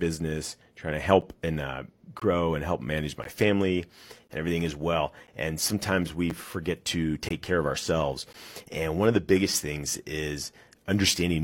business, trying to help and uh, grow and help manage my family and everything as well. And sometimes we forget to take care of ourselves. And one of the biggest things is understanding